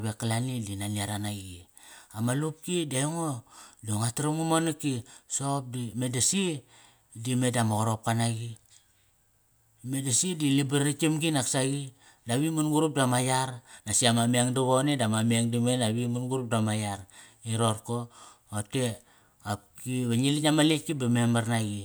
ravek kalani di nania ra noqi. Ama lupki di aingo di ngua taramngu monak ki. Soqop di meda si, di meda ma qaropka naqi naqi. Meda si di libar ritkam gi naksaqi. Dap i man-gurap di ama yar, nasi ama meng davone dama meng damene dap i man-gurap di ama yar. I roqorko? Rote qopki va ngil ditk nama letk ki ba memar naqi.